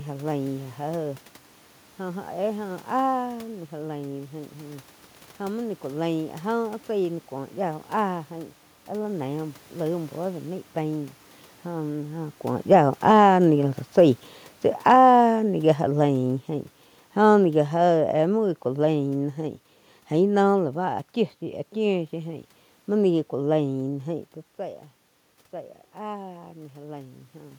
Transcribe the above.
já lain jéh jo-jo éh jo áh ni já lain jaí óh muo ni cú lain áh joh áz zaí ni cúo yá úh áh jain á li neí úh búo be naí pain jóh-joh cúa yiá úh áh ní gá la zaí áh ni gá ja laín jáin jóh ni já jéh éh muo ni kú láin no jain, jaín noh áh ba áh chiu shiu, áh chiu shíu jain muo ni ku lain gain ti tseí-tsei áh ni já láin oh na.